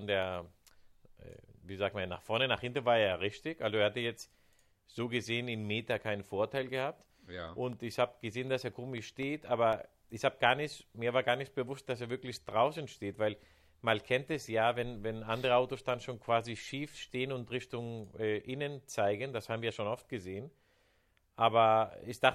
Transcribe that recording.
der, äh, wie sagt man, nach vorne, nach hinten war er ja richtig. Also er hatte jetzt so gesehen in Meter keinen Vorteil gehabt. Ja. Und ich habe gesehen, dass er komisch steht, aber ich habe gar nicht, mir war gar nicht bewusst, dass er wirklich draußen steht, weil man kennt es ja, wenn, wenn andere Autos dann schon quasi schief stehen und Richtung äh, innen zeigen, das haben wir schon oft gesehen. Aber ich dachte